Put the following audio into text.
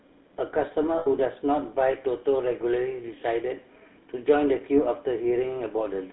a customer who does not buy Toto regularly decided to join the queue after hearing about the